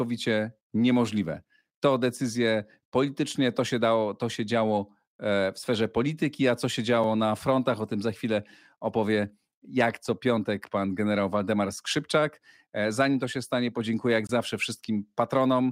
całkowicie niemożliwe. To decyzje politycznie, to się, dało, to się działo e, w sferze polityki, a co się działo na frontach, o tym za chwilę opowie jak co piątek pan generał Waldemar Skrzypczak. E, zanim to się stanie, podziękuję jak zawsze wszystkim patronom,